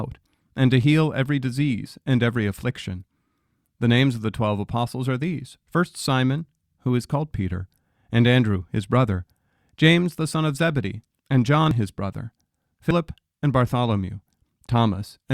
out, and to heal every disease and every affliction. The names of the twelve apostles are these First Simon, who is called Peter, and Andrew, his brother James the son of Zebedee, and John his brother, Philip and Bartholomew, Thomas